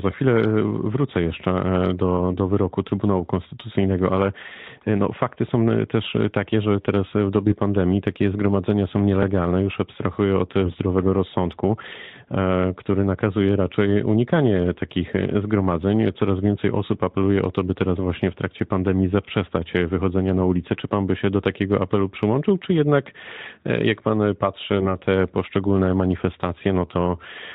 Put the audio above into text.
za chwilę wrócę jeszcze e, do, do wyroku wyroku Trybunału Konstytucyjnego, ale e, no, fakty są e, też e, takie, że teraz w dobie pandemii takie zgromadzenia są nielegalne. Już abstrahuję od zdrowego rozsądku, który nakazuje raczej unikanie takich zgromadzeń. Coraz więcej osób apeluje o to, by teraz właśnie w trakcie pandemii zaprzestać wychodzenia na ulicę. Czy pan by się do takiego apelu przyłączył, czy jednak jak pan patrzy na te poszczególne manifestacje, no to,